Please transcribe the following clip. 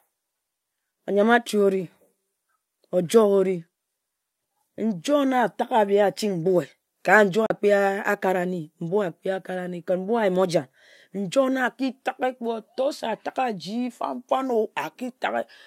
oyim-atiu ari ojor ori. Njor na atagha abie achang mbue ka njor akpi akat ahni, mbue akpi akat ahni, mbue akpi akat ahni, kǝn mbue ayima ojan. Njor na aki taghe t kpe otor se atanghe asi fan-fan-o aki taghe